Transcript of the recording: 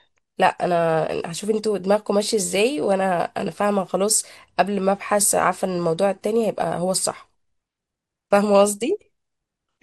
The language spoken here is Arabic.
لا انا هشوف انتوا دماغكم ماشيه ازاي وانا انا فاهمه خلاص قبل ما ابحث عارفه ان الموضوع التاني هيبقى هو الصح فاهمه قصدي